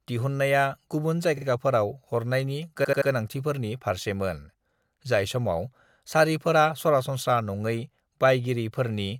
दिहुन्नाया गुबुन जायगाफोराव हरनायनि गोनांथिफोरनि फारसेमोन, जाय समाव साड़िफोरा सरासनस्रा नङै बायगिरिफोरनि